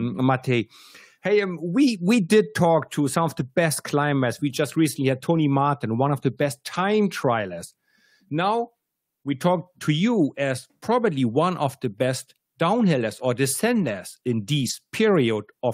um, Hey, um, we we did talk to some of the best climbers. We just recently had Tony Martin, one of the best time trialers. Now we talked to you as probably one of the best downhillers or descenders in this period of